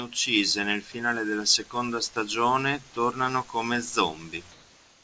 uccise nel finale della seconda stagione tornano come zombie.